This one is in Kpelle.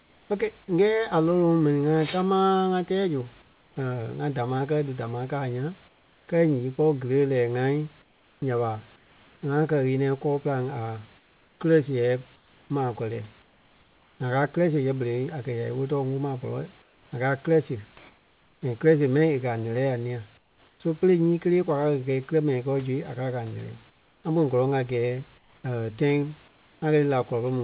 Ok. ŋ́gɛɛ a loloŋ mɛni ŋai támaa ŋa tɛ́ɛ su ŋa damaa kɛ dí damaa kɛ a ńyãa kɛɛ nyii kpɔ́ kili e lɛ́ɛ ŋa nya ɓa ŋá kɛ ɣeniɛi kɔɔ pîlaŋ a kírɛ siɣei maa kɔ̀lɛ. ŋa kaa kírɛ siɣe yɛ berei a kɛ̀ ya í wóli tɔɔ woo ma a bɔlɔ ŋá kaa kírɛ siɣe and kírɛ siɣe mɛni e kɛ̀ a lɛ́lɛ a ńîa. So pɛ́lɛ nyii kelee kwa ka kɛ́ gɛi kírɛ mɛni kɔɔ zu a káa kaa a lɛlɛ. ŋa kpîŋ gɔlɔŋ a gɛɛ tãi ŋá kɛ lí la kɔlɔ pɔrɔŋ mu